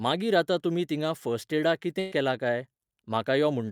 मागीर आता तुमी थिंगा फर्स्ट एडा कितें केलां काय, म्हाका यो म्हुणटा